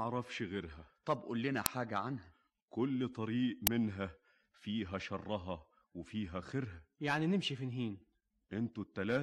اعرفش غيرها طب قول لنا حاجه عنها كل طريق منها فيها شرها وفيها خيرها يعني نمشي في نهين انتوا التلاتة